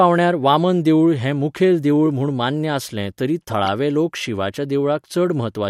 पांवड्यार वामन देवूळ हें मुखेल देवूळ म्हूण मान्य आसलें तरी थळावे लोक शिवाच्या देवळाक चड म्हत्वाचें